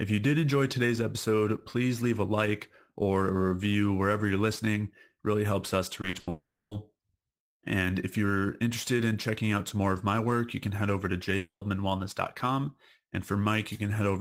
If you did enjoy today's episode, please leave a like or a review wherever you're listening. It really helps us to reach more people. And if you're interested in checking out some more of my work, you can head over to jayfeldmanwellness.com. And for Mike, you can head over